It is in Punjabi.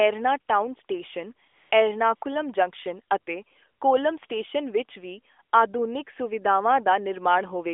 Erna town station, Ernakulam junction ਅਤੇ ਕੋਲਮ ਸਟੇਸ਼ਨ ਵਿੱਚ ਵੀ ਆਧੁਨਿਕ ਸੁਵਿਧਾਵਾਂ ਦਾ ਨਿਰਮਾਣ